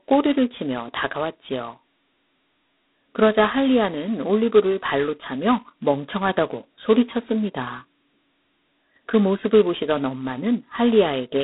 꼬리를 치며 다가왔지요. 그러자 할리아는 올리브를 발로 차며 멍청하다고 소리쳤습니다. 그 모습을 보시던 엄마는 할리아에게